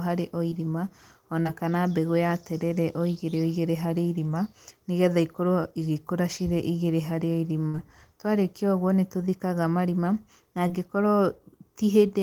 harĩ o irima, ona kana mbegũ ya terere o igĩrĩ o igĩrĩ harĩ o irima, nĩgetha ikorwo igĩkũra irĩ igĩrĩ harĩ o irima. Twarĩkia ũguo nĩ tũthikaga marima, na angĩkorwo ti hindĩ